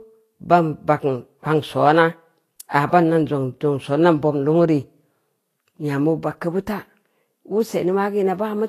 ban bagn kpangn soona a ban dan zongu soon nan bobm lumu ri. Nyam oo bag keu buta, useni mageu ina bangna